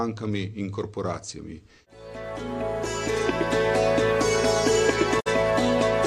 bankami in korporacijami.